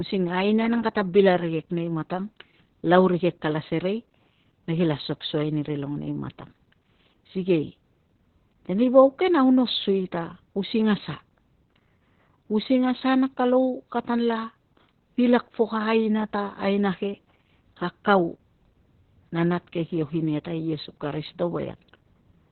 Using aina nang kata bil arikek nei matang, lau rikek kala serei na kila asok suai ni rilong nei matang. Sikei tenei vauk ke nau no sui ta using a sa? Using a sa na kalou katanla pilak pok a aina ta aina ke ka kau na nat ke kio kina ia ta iesu karisito voiang,